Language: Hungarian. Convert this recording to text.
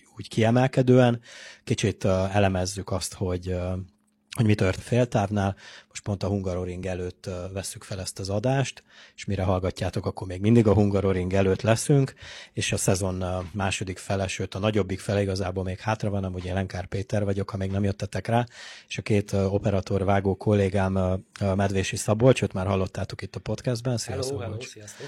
úgy kiemelkedően. Kicsit elemezzük azt, hogy hogy mi történt féltávnál, most pont a Hungaroring előtt vesszük fel ezt az adást, és mire hallgatjátok, akkor még mindig a Hungaroring előtt leszünk, és a szezon második fele, sőt a nagyobbik fele igazából még hátra van, amúgy én Lenkár Péter vagyok, ha még nem jöttetek rá, és a két operator vágó kollégám Medvési Szabolcs, őt már hallottátok itt a podcastben. Szia, hello, Szabolcs. Hello, sziasztok.